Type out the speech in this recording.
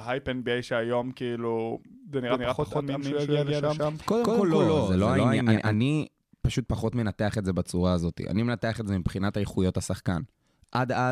להייפ NBA שהיום כאילו זה נראה פחות אמין שהוא יגיע לשם? קודם כל לא, זה לא העניין, אני, אני פשוט פחות מנתח את זה בצורה הזאת, אני מנתח את זה מבחינת איכויות השחקן. עד